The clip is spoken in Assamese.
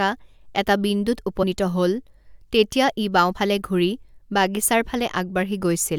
এটা বিন্দুত উপনীত হ'ল, তেতিয়া ই বাওঁফালে ঘূৰি বাগিছাৰ ফালে আগবাঢ়ি গৈছিল।